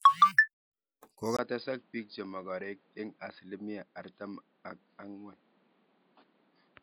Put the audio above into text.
Kokotesak biik chemagareek eng asilimia artam ak angwan